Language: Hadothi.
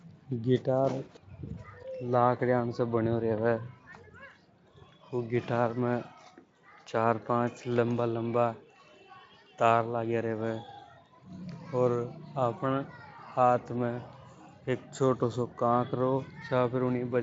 गिटार लाखड़िया से बनियों रेवे गिटार में लंबा-लंबा तार लागया रेवे। आपने यूनिये बजा